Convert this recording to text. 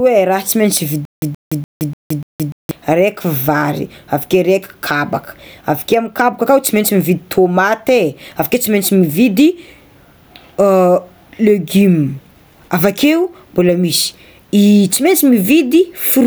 roa e raha tsy maintsy vidiky araiky vary avakeo raiky kabaka avakeo amy kabaka akao tsy maintsy mividy tômaty e, avakeo tsy maintsy mividy legume avakeo mbola misy i tsy maintsy fruit